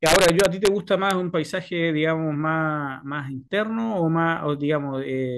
Y ahora, yo, ¿a ti te gusta más un paisaje, digamos, más, más interno o más, o, digamos, eh,